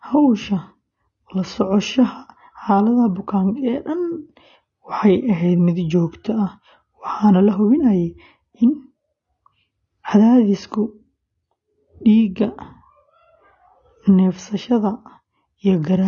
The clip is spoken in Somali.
hawsha, la socoshada xaaladda bukaanka oo dhan waxay ahayd mid joogto ah, waxaana la hubinayay in cadaadiska dhiigga, neefsashada, iyo garaaca